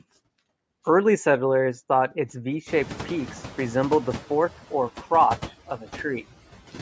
Early settlers thought its V-shaped peaks resembled the fork or "crotch" of a tree.